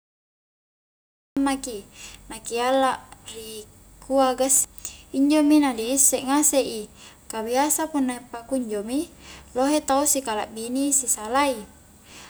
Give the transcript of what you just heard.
inni maki na ki ri kua gassing injomi na di isse ngasek i, ka biasa punna pukunjo mi lohe tau sikalabini si salai